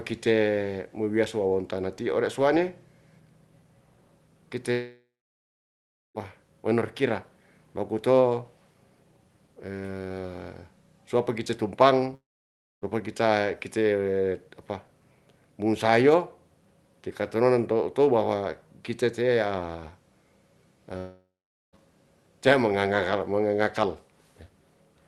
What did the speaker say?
kita mowiyas wawontana ti'i ora suwane kite unur kira makoto suapa kita tumpang, suapa kita, kite apa, mungsayo ki' katononan to, to bahwa kite te'e ya tea mangangakal